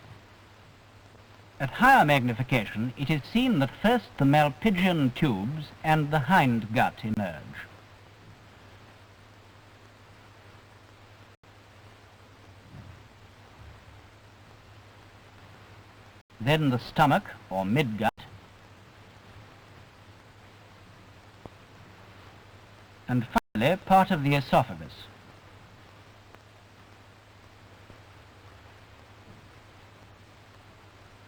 At higher magnification, it is seen that first the malpighian tubes and the hind gut emerge. then the stomach or midgut, and finally part of the esophagus.